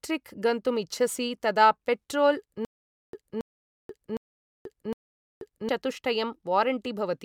गन्तुम् इच्छसि तदा पेट्रोल् न वर्षचतुष्टयं वारेण्टि भवति